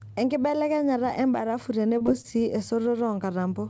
Enkibelekenyata embarafu tenebo sii esototo oonkatampo.